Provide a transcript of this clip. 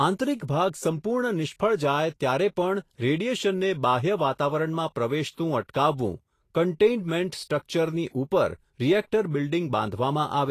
આંતરીક ભાગ સંપૂર્ણ નિષ્ફળ જાય, ત્યારે પણ રેડિયેશનને બાહ્ય વાતાવરણમાં પ્રવેશતું અટકાવવું, કંન્ટેઈનમેન્ટ સ્ટ્રકચર ની ઉપર, રિએકટર બિલ્ડીંગ બાંધવામાં આવે